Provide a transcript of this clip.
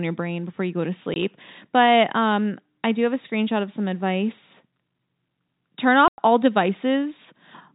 your brain before you go to sleep. But um, I do have a screenshot of some advice. Turn off all devices